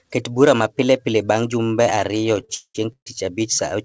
Ket bura ma pile pile bang' jumbe ariyo chieng' tich abich saa